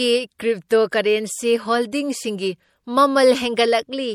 cryptocurrency ꯍꯣꯜꯗꯤꯡꯁꯤꯡꯒꯤ ꯃꯃꯜ ꯍꯦꯟꯒꯠꯂꯛꯂꯤ